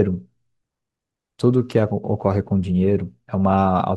tudo que acon- ocorre com o dinheiro, é uma